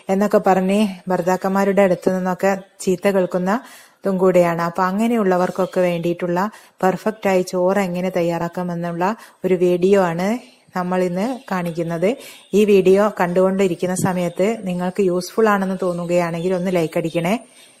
എന്നൊക്കെ പറഞ്ഞ് ഭർത്താക്കന്മാരുടെ അടുത്തു നിന്നൊക്കെ ചീത്ത കേൾക്കുന്ന ഇതും കൂടെയാണ് അപ്പോൾ അങ്ങനെയുള്ളവർക്കൊക്കെ വേണ്ടിയിട്ടുള്ള പെർഫെക്റ്റായി ചോറ് എങ്ങനെ തയ്യാറാക്കാമെന്നുള്ള ഒരു വീഡിയോ ആണ് നമ്മൾ ഇന്ന് കാണിക്കുന്നത് ഈ വീഡിയോ കണ്ടുകൊണ്ടിരിക്കുന്ന സമയത്ത് നിങ്ങൾക്ക് യൂസ്ഫുൾ ആണെന്ന് തോന്നുകയാണെങ്കിൽ ഒന്ന് ലൈക്ക് അടിക്കണേ